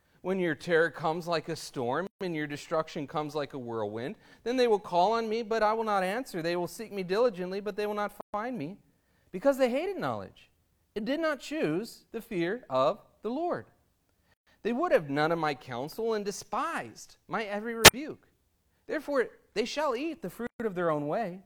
when your terror comes like a storm and your destruction comes like a whirlwind. Then they will call on me, but I will not answer. They will seek me diligently, but they will not find me, because they hated knowledge and did not choose the fear of the Lord. They would have none of my counsel and despised my every rebuke. Therefore, they shall eat the fruit of their own way